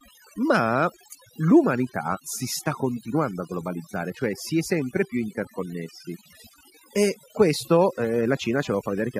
ma l'umanità si sta continuando a globalizzare, cioè si è sempre più interconnessi. E questo eh, la Cina ce lo fa vedere